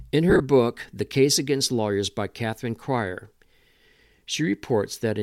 In her book, The Case Against Lawyers by Catherine Crier, she reports that in